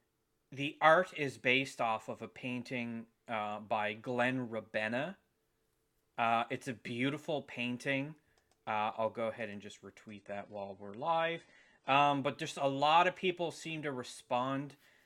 the art is based off of a painting uh, by Glenn Rabena uh, it's a beautiful painting. Uh, I'll go ahead and just retweet that while we're live. Um, but just a lot of people seem to respond